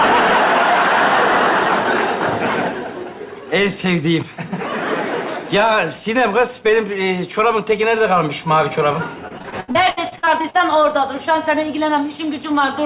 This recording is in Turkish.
en sevdiğim. Ya Sinem kız, benim e, çorabın teki nerede kalmış, mavi çorabın? Nerede çıkardıysan oradadır. Şu an seninle ilgilenemem. İşim gücüm var, dur.